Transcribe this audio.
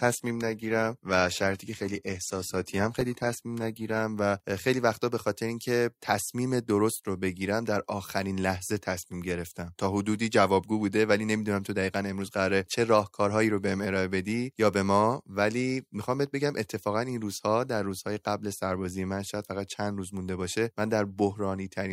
تصمیم نگیرم و شرطی که خیلی احساساتی هم خیلی تصمیم نگیرم و خیلی وقتا به خاطر اینکه تصمیم درست رو بگیرم در آخرین لحظه تصمیم گرفتم تا حدودی جوابگو بوده ولی نمیدونم تو دقیقا امروز قراره چه راهکارهایی رو بهم ارائه بدی یا به ما ولی میخوام بهت بگم اتفاقا این روزها در روزهای قبل سربازی من شاید فقط چند روز مونده باشه من در بحرانی ترین